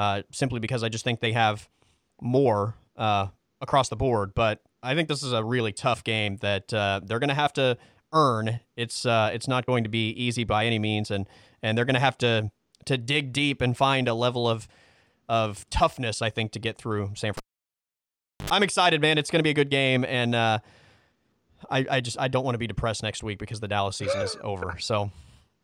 uh, simply because I just think they have more uh, across the board. But I think this is a really tough game that uh, they're going to have to earn. It's uh, it's not going to be easy by any means, and and they're going to have to to dig deep and find a level of of toughness I think to get through San I'm excited, man. It's going to be a good game, and uh, I, I just I don't want to be depressed next week because the Dallas season is over. So